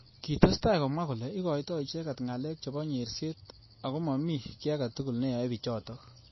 Kitestai komwa kole ikoitoi icheket ngalek chebo nyerset ako momi ki age tugul neyae bichotok.